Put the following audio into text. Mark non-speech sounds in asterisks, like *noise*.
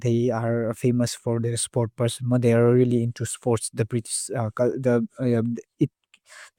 They are famous for their sport. They are really into sports. *hesitation*